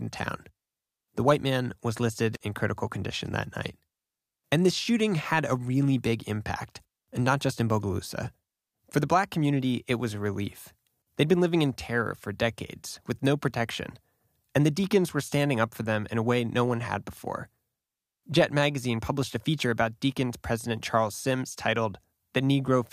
in town. The white man was listed in critical condition that night. And this shooting had a really big impact, and not just in Bogalusa. For the black community, it was a relief. They'd been living in terror for decades, with no protection, and the deacons were standing up for them in a way no one had before. Jet magazine published a feature about Deacons President Charles Sims titled the Negro